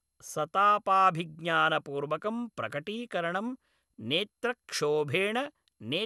सतापाभिज्ञानपूर्वकं प्रकटीकरणं नेत्रक्षोभेण